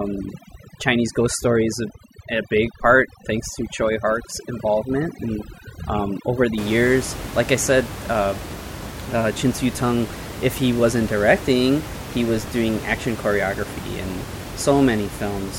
Um, Chinese ghost stories a, a big mm. part thanks to Tsui Hark's involvement, and mm. um, over the years, like I said. Uh, uh, Chin Siu Tung, if he wasn't directing, he was doing action choreography, and so many films